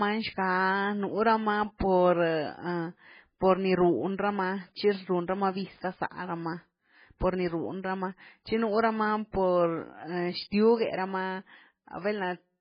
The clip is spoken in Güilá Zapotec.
many xga, nú rama por por ni run rama tchi run rama viz ra za rama, por ni run rama, tchi nú rama por xtyuge rama velna